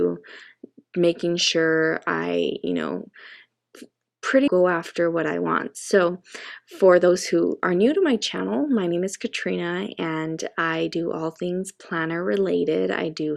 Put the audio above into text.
making sure I, you know, pretty go after what I want. So, for those who are new to my channel, my name is Katrina and I do all things planner related. I do